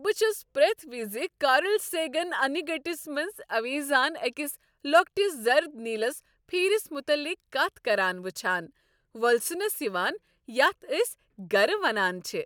بہٕ چھس پرٛیتھ وز کارل سیگن انہ گٔٹس منٛز اویزان أکس لۄکٹس زرٕد نیٖلس پھیرِس متعلق کتھ کران وٕچھان وولسنس یوان یتھ أسۍ گرٕ ونان چھ ۔